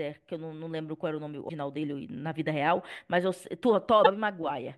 que eu não, não lembro qual era o nome original dele na vida real, mas eu, sei- tu, Tobey, Tobey Maguire.